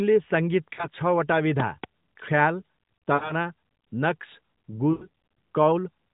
उनले सङ्गीतका छवटा विधा, ख्याल, तराना, नक्स, गुल, कौल